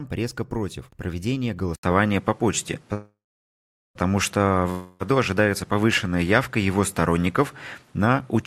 резко против проведения голосования по почте, потому что в году ожидается повышенная явка его сторонников на участки для голосования